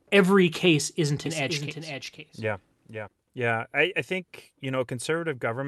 every case isn't an edge case. Yeah. Yeah, I, I think, you know, conservative government